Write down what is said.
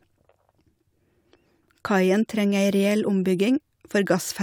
Kaien treng ei reell ombygging, for